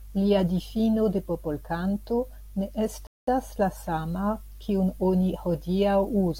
lia difino de popolkanto ne estas la sama, kiun oni hodiaŭ